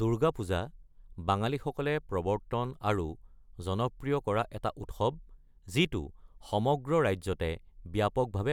দুৰ্গা পূজা বাঙালীসকলে প্ৰৱৰ্তন আৰু জনপ্ৰিয় কৰা এটা উৎসৱ, যিটো সমগ্ৰ ৰাজ্যতে ব্যাপকভাৱে